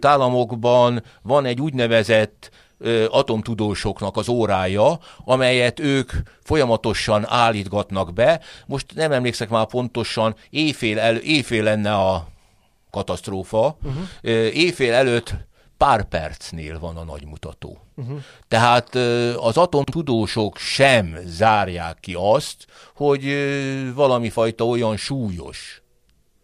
Államokban van egy úgynevezett atomtudósoknak az órája, amelyet ők folyamatosan állítgatnak be. Most nem emlékszek már pontosan, éjfél, el, éjfél lenne a katasztrófa. Uh-huh. Éjfél előtt pár percnél van a nagymutató. Uh-huh. Tehát az atomtudósok sem zárják ki azt, hogy valami fajta olyan súlyos